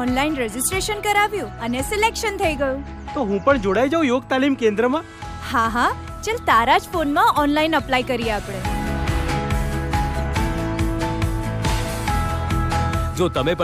online registration કરાવ્યું અને selection થઈ ગયું તો હું પણ જોડાઈ જાઉં યોગ તાલીમ કેન્દ્રમાં હા હા ચલ તારા જ ફોનમાં ઓનલાઈન અપ્લાય કરીએ આપણે જો તમે